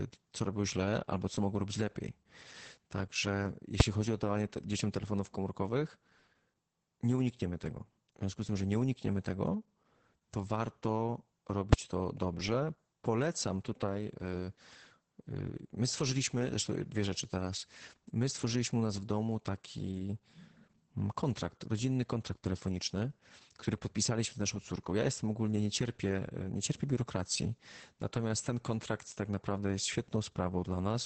y, co robią źle albo co mogą robić lepiej. Także jeśli chodzi o dawanie dzieciom telefonów komórkowych, nie unikniemy tego. W związku z tym, że nie unikniemy tego, to warto robić to dobrze. Polecam tutaj. Y, y, my stworzyliśmy, zresztą dwie rzeczy teraz. My stworzyliśmy u nas w domu taki mm, kontrakt, rodzinny kontrakt telefoniczny, który podpisaliśmy z naszą córką. Ja jestem ogólnie, nie cierpię, y, nie cierpię biurokracji, natomiast ten kontrakt tak naprawdę jest świetną sprawą dla nas,